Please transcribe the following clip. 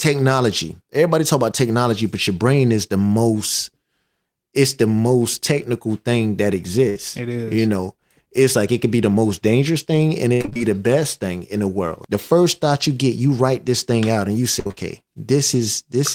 technology. Everybody talk about technology, but your brain is the most it's the most technical thing that exists. It is. You know, it's like it could be the most dangerous thing and it could be the best thing in the world. The first thought you get, you write this thing out and you say, okay, this is this